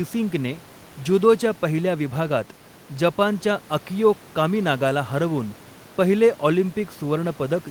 गीसिंकने ज्युदोच्या पहिल्या विभागात जपानच्या अकियो कामिनागाला हरवून पहिले ऑलिम्पिक सुवर्णपदक